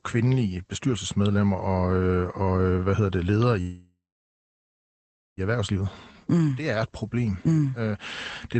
kvindelige bestyrelsesmedlemmer og, øh, og øh, hvad hedder det, ledere i erhvervslivet. Mm. Det er et problem. Mm. Øh, det er et